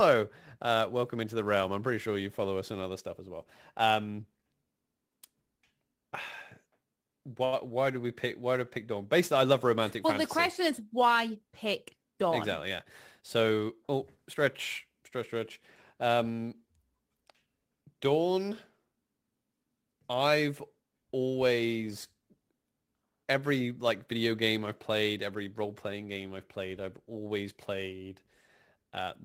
follow. Uh, welcome into the realm. I'm pretty sure you follow us on other stuff as well. Um, why, why do we pick? Why do we pick Dawn? Basically, I love romantic. Well, fantasy. the question is why pick Exactly, yeah. So, oh, stretch, stretch, stretch. Um, Dawn, I've always, every like video game I've played, every role-playing game I've played, I've always played uh,